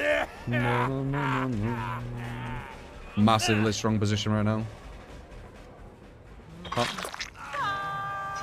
No, no, no, Massively strong position right now.